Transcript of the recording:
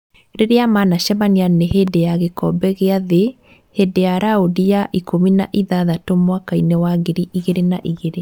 Rĩrĩa manacemania nĩ hĩndĩ ya gĩkombe gĩa thĩ hĩndĩ ya raundi ya ikũmi na ithathatũ mwaka-inĩ wa ngiri igĩrĩ na igĩrĩ